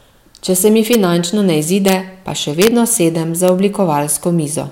Če se mi finančno ne izide, pa še vedno sedem za oblikovalsko mizo.